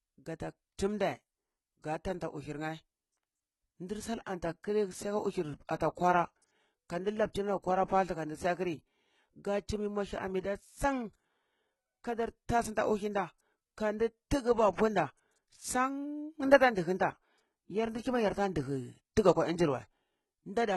gata tumndei ga tanta uhirnye dirsal anta siyaka uhir ata kwara kandi labcila kwara pathuu klandi siyakiri ga cimi muahi amida san kadar tasu uhinda kandu tigba apunda sam dita dhinta yar di kibaku yarta dlihe tiga kwa inji wei ndada